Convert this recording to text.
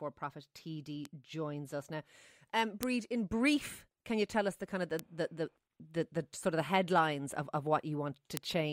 Profit TD, joins us now. Um, Brid, in brief, can you tell us the kind of the, the, the the, the sort of the headlines of, of what you want to change